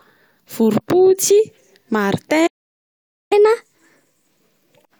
vorompotsy, maritaina,